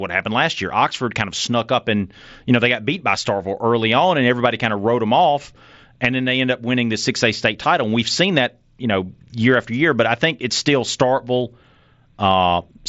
What happened last year? Oxford kind of snuck up and you know they got beat by Starkville early on, and everybody kind of wrote them off, and then they end up winning the six A state title. And we've seen that you know year after year. But I think it's still Starkville uh,